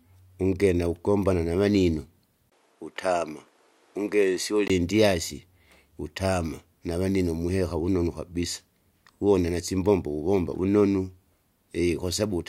ungene augombana navanino, utama ungele isyoli indyasi utama navanino mwiheka vunonu kabisa, uwone nasimbombo uwomba wunonu kwasabu